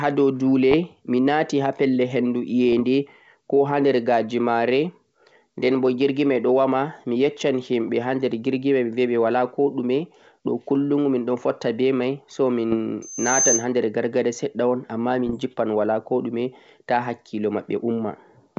hado dule minati ha pelle ko ha nder gajimare ɗenbo jirgi mai ɗon wama mi yesh-shan himɓe nder girgima walako ɗume ɗo kullum miɗon fotta be mai, so min natai ha nder gargada seɗɗa'on amma min jippan walakoɗume ta hakkilo mabɓe umma